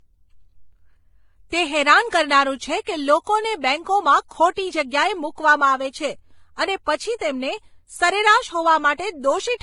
તે હેરાન કરનારું છે કે લોકોને બેંકોમાં ખોટી જગ્યાએ મૂકવામાં આવે છે, અને પછી તેમને સરેરાશ હોવા માટે દોષી